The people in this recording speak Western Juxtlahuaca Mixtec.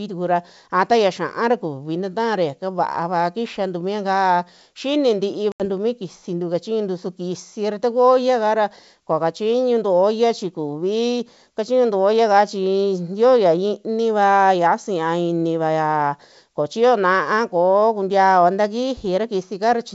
tuku ra, aa taya xia'a ra kuvi ta ta'ara yaka vaava kixantu mi yakaa xini ntivantu mi ksintu kachiñuntu, su kisira ta kuu ollaka ra ko'o kachiñuntu olla chi, kuvii kachiñuntu ollaka chi yioya i'ini vaa xiasi ña'a inivaya ko chiyo naa ko'o kuntiaoa tajiira kisika